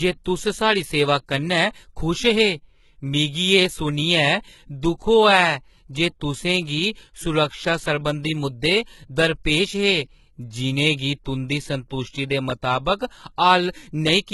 जे तुस साढ़ी सेवा कन्नै खुश हे। मिगी एह् सुनियै दुख होआ ऐ जे तुसें गी सुरक्षा सरबंधी मुद्दे दरपेश हे जिʼनें गी तुंʼदी संतुश्टी दे मताबक हल नेईं